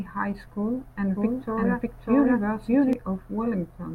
High School and Victoria University of Wellington.